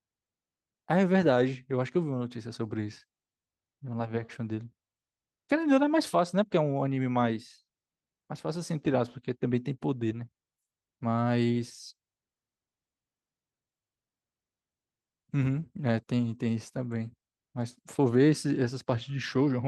Ah, é verdade. Eu acho que eu vi uma notícia sobre isso. de Um live action dele. Querendo ou não, é mais fácil, né? Porque é um anime mais. Mais fácil assim, tirar, porque também tem poder, né? Mas. Uhum, é, tem, tem isso também. Mas se for ver esse- essas partes de shoujo,